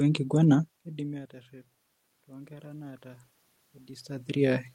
enkiguana keidimi aaterep toonkera naata edysarthriae.